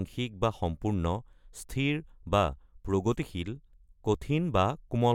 আংশিক বা সম্পূৰ্ণ, স্থিৰ বা প্ৰগতিশীল, কঠিন বা কোমল